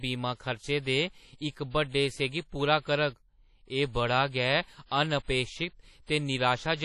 बीमा खर्चें दे इक बड्डे हिस्से गी पूरा करग। एह् बड़ा गै अनअपेक्षत ते निराशाजनक